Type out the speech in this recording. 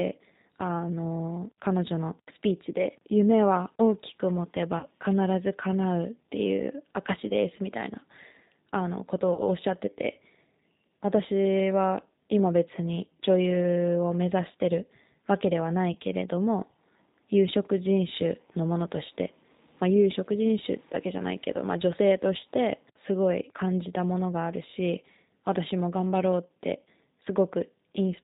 であの彼女のスピーチで「夢は大きく持てば必ず叶う」っていう証ですみたいなあのことをおっしゃってて私は今別に女優を目指してるわけではないけれども有色人種のものとして、まあ、有色人種だけじゃないけど、まあ、女性としてすごい感じたものがあるし私も頑張ろうってすごくインス